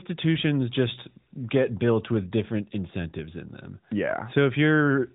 institutions just get built with different incentives in them. Yeah. So if you're